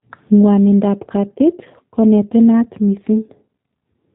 ngwonindap katit konenaat missing